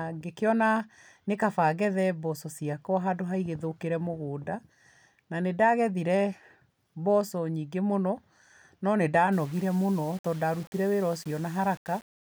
ngĩkĩona nĩkaba ngethe mboco ciakwa handũ ha igĩthũkĩre mũgũnda. Na nĩndagethire mboco nyingĩ mũno no nĩndanogire mũno to ndarutire wĩra ũcio na haraka